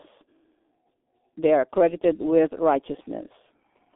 They are credited with righteousness,